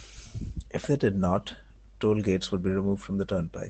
If they did not, tollgates would be removed from the turnpike.